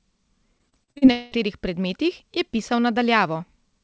Pri nekaterih predmetih je pisal na daljavo.